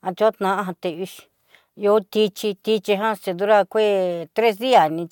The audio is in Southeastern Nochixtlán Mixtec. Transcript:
a yó tan teixi ihó tichí tichí ján xé ndurá kué tres dia ni